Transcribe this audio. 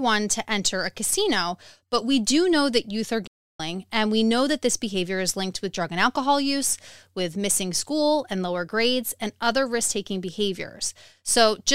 to enter a casino. But we do know that youth are gambling, and we know that this behavior is linked with drug and alcohol use, with missing school and lower grades, and other risk taking behaviors. So,